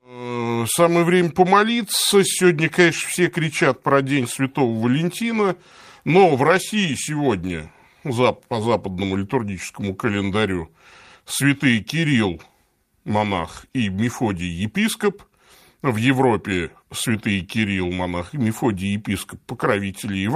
самое время помолиться. Сегодня, конечно, все кричат про День Святого Валентина, но в России сегодня по западному литургическому календарю святые Кирилл, монах, и Мефодий, епископ. В Европе святые Кирилл, монах, и Мефодий, епископ, покровители